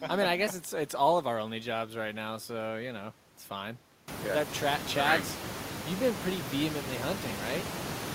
I mean, I guess it's it's all of our only jobs right now, so you know it's fine. Yeah. Tra- Chad's, you've been pretty vehemently hunting, right?